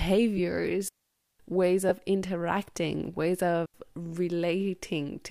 behaviors, ways of interacting, ways of relating